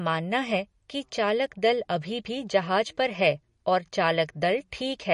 मानना है कि चालक दल अभी भी जहाज पर है और चालक दल ठीक